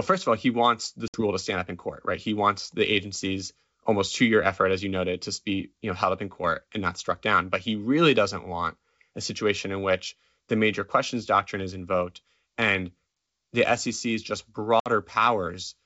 first of all, he wants this rule to stand up in court, right? He wants the agency's almost two year effort, as you noted, to be, you know, held up in court and not struck down. But he really doesn't want a situation in which the major questions doctrine is invoked and the SEC's just broader powers